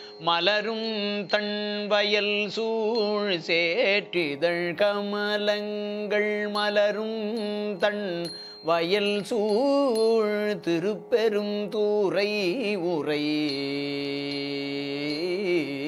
மலரும் தன் வயல் சூழ் சேற்றிதழ் கமலங்கள் மலரும் தன் வயல் சூழ் திருப்பெரும் தூரை உரை